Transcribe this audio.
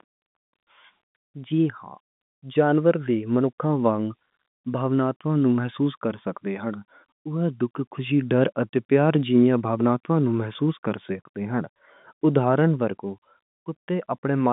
جی ہاں، جانور منکھاں ورگے بھاوناں نوں محسوس کر سکدے ہن۔ دکھ، خوشی، ڈر اتے پیار جیئں بھاوناں نوں محسوس کر سکدے ہن۔ ادھارن، بالکل تے کتے اپنے